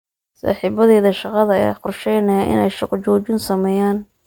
Saaxiibadayda shaqada ayaa qorsheynaya inay shaqo joojin sameeyaan.